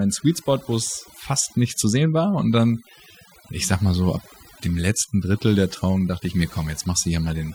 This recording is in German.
meinen Sweet Spot, wo es fast nicht zu sehen war. Und dann, ich sag mal so, ab dem letzten Drittel der Trauung dachte ich mir, komm, jetzt machst du hier mal den,